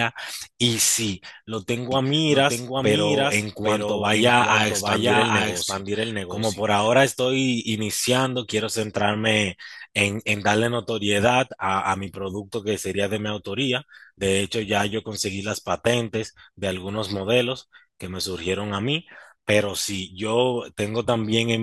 Y sí, lo tengo a miras, pero en cuanto vaya a expandir el negocio. Como por ahora estoy iniciando, quiero centrarme en, en darle notoriedad a, a mi producto que sería de mi autoría. De hecho, ya yo conseguí las patentes de algunos modelos que me surgieron a mí, pero sí, yo tengo también en